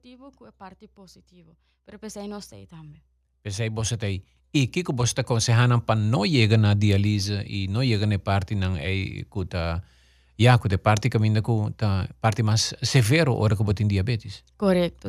que a parte positivo. Pero pensei no sei também. Pensei você tem e que que você aconselha não para não chegar na dialise i no llega ne parti não é e kuta... tá jako de parte caminda ku ta parte mais severo ora ku botin diabetes. Correto,